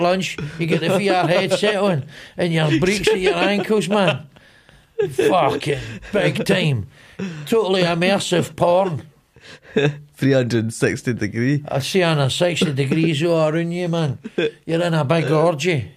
lunch. You get the VR headset on and your breeks at your ankles, man. Fucking big time. Totally immersive porn. 360 degrees. I see 360 degrees all around you, man. You're in a big orgy.